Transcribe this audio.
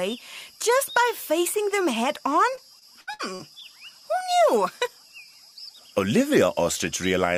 away just by facing them head on? Hmm, who knew? Olivia Ostrich realized